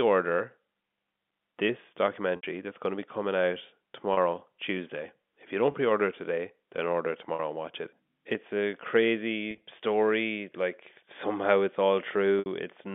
order this documentary that's going to be coming out tomorrow, Tuesday. If you don't pre order today, then order tomorrow and watch it. It's a crazy story. Like, somehow it's all true. It's